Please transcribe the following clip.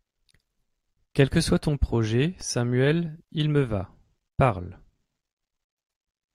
Quel que soit ton projet, Samuel, il me va ; parle.